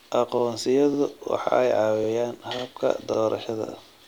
Aqoonsiyadu waxay caawiyaan habka doorashada.